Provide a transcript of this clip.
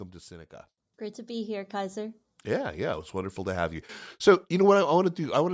to Sinica. Great to be here, Kaiser. Yeah, yeah, it was wonderful to have you. So, you know what I, I want to do? I want